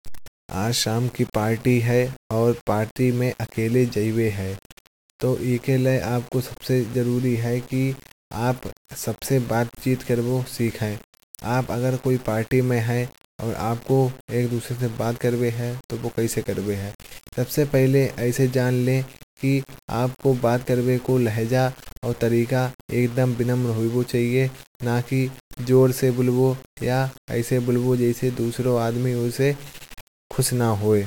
आज शाम की पार्टी है और पार्टी में अकेले जा रहे हैं। तो अकेले आपको सबसे ज़रूरी है कि आप सबसे बात करें। सीखिये अगर आप कोई पार्टी में हैं। और आपको एक दूसरे से बात करनी है तो वो कैसे करें। सबसे पहले आपको बात करने का लहज़ा और तरीका एकदम विनम्र होना चाहिए। ना कि ज़ोर से बोलना या ऐसे बिलबुलाना जिससे दूसरे आदमी से खुश ना हो।